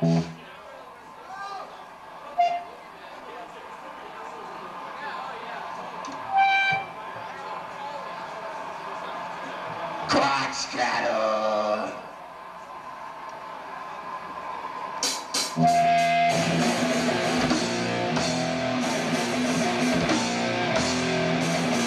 Crotch Cattle.